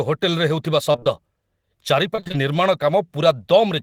ହୋଟେଲରେ ହେଉଥିବା ଶବ୍ଦ, ଚାରିପାଖେ ନିର୍ମାଣ କାମ ପୂରା ଦମ୍‌ରେ